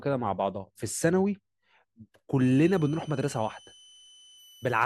كده مع بعضها في الثانوي كلنا بنروح مدرسه واحده بالعافيه